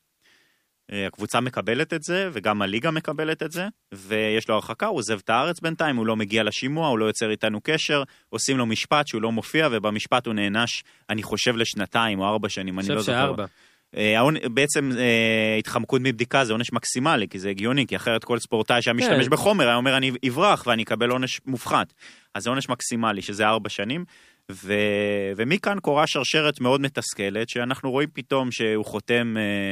אה, הקבוצה מקבלת את זה וגם הליגה מקבלת את זה ויש לו הרחקה הוא עוזב את הארץ בינתיים הוא לא מגיע לשימוע הוא לא יוצר איתנו קשר עושים לו משפט שהוא לא מופיע ובמשפט הוא נענש אני חושב לשנתיים או ארבע שנים אני לא זוכר. אני חושב שארבע. אה, בעצם אה, התחמקות מבדיקה זה עונש מקסימלי, כי זה הגיוני, כי אחרת כל ספורטאי שהיה משתמש כן. בחומר היה אומר אני אברח ואני אקבל עונש מופחת. אז זה עונש מקסימלי, שזה ארבע שנים, ו... ומכאן קורה שרשרת מאוד מתסכלת, שאנחנו רואים פתאום שהוא חותם אה,